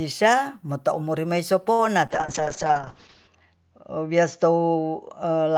syah motauri mai supona taan sya-sya ewiasto u